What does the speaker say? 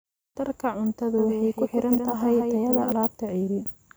Waxtarka cuntadu waxay ku xiran tahay tayada alaabta ceeriin.